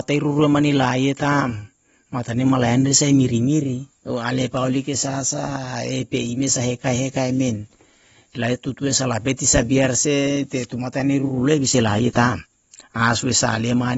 i ruru ramani laie ta'm matanie malayane sei miri miri o alepa olike sa sahae peime saheka hekae min, lae tutue sa labeti sae biar se te tumata ne ruru lei bisai laie ta'm. asue sa'alie